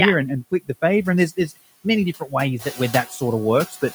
here yeah. and, and flick the favor. And there's there's many different ways that where that sort of works. But